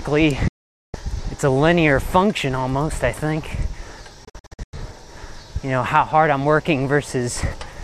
basically it's a linear function almost, I think. You know, how hard I'm working versus